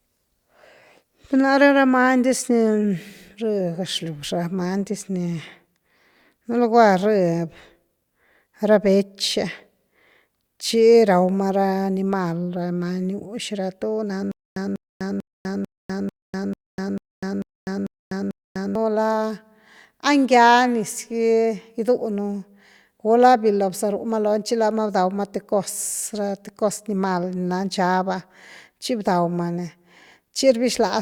Nare ra manydis ni rh gexlyw, ra many diz, nú lugar rh ra betx, cthi raw ma ra animl ra manygiux, tu nan nandin’ah a ngya nix gy gidunu, gulá viloo bzaru ma lony tchi láma bdaw ma th cos, ra th cos, aminal ni na nxab’a tchi bdaw ma ni tchi rbixlaz